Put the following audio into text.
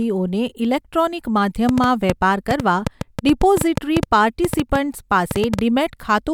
electronic માધ્યમમાં વેપાર કરવાં ડિપોઝીટરી પાર્ટીસીપન્ટ પાસે ડીમેટ ખાતું